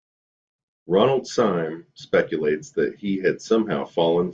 Ronald Syme speculates that he had somehow fallen